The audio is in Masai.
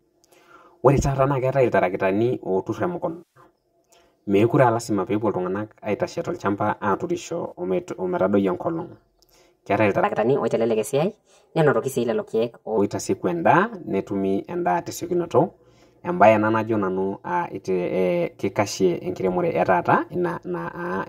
Ore taata naaketai iltarakitani ootur emukunda meekure e lazima peepuo iltung'anak aitashe tolchamba aaturisho ometadoi enkolong'. Keetai iltarakitani oitelelek esiai, ninotoki sii lelo keek oitasieku endaa netumi endaa tesikionito, embae ena najo nanu kikashe enkiremore e taata ina naa